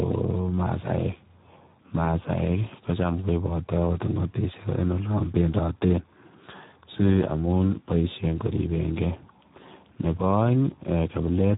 masaek masaek kocham kobateen akoot ngotisheek en olaan bendateen si amuun boisien koripeen gei nebo aeng ii kabileet